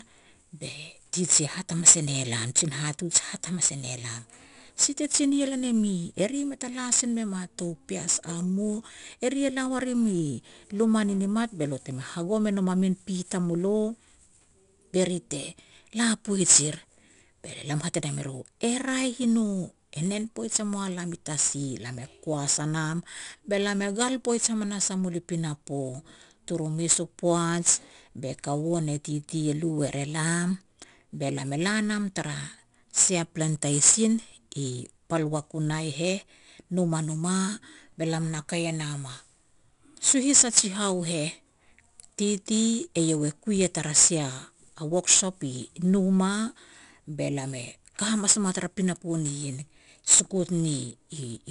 be teacher haj hamas e ne lam, jin hihatuj e hat hamas e ne lam. "Si te jine e lan e mi, eri mei ta la sin me ma tou pias amua, eri e la ua rim i luma ni nimat, be lo te hagom e nom a min pi tamulo, be ri te la poij er." Be lam hat e nam eru, "E raeh i no, e nen poij e mua lam i tasi." Be lam e kuas a nam, be lam e gal poij hamanas a mul i pinapo. Turu mes u poaj, be kaua ne titi e lu er elam, be lam e la nam tara sia plantation, i pal Wakunai heh, Numanuma, be lam na kei e nam a suhis a jihau heh. Titi eiau e kui ya tara sia workshop i Numa, be lam e ka hamas mua tara pinapo ni nien, sukut ni i-i-i